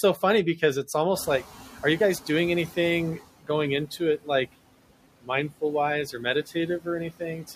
so funny because it's almost like, are you guys doing anything going into it like mindful wise or meditative or anything to